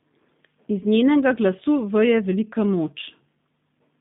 Iz njenega glasu veje velika moč.